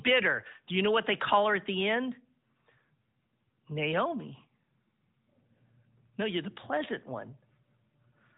bitter do you know what they call her at the end naomi no you're the pleasant one